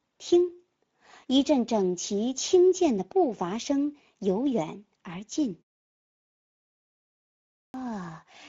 听，一阵整齐轻健的步伐声由远而近。啊，